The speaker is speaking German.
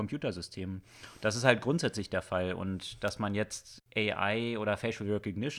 Computersystemen. Das ist halt grundsätzlich der Fall. Und dass man jetzt AI oder Facial Recognition